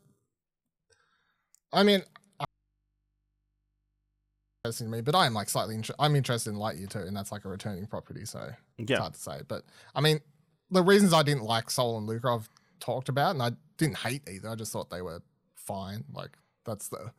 I mean, uh, interesting to me, but I am like slightly inter- I'm interested in Lightyear too, and that's like a returning property, so yeah. it's hard to say. But I mean, the reasons I didn't like Soul and Luca, I've talked about, and I didn't hate either. I just thought they were fine. Like that's the